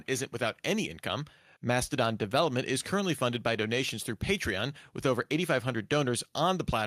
isn't without any income. Mastodon development is currently funded by donations through Patreon, with over 8,500 donors on the